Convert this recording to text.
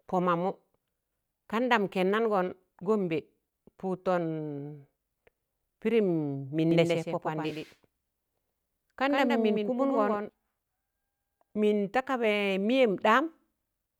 pọ mamụ kanḍam kẹnangọn gombe pụụdtọn pịrịm mịn nẹ sẹ pọpandị kan ɗam mịn kụmụngọn mịn ta kabẹ mịyẹm ɗaan,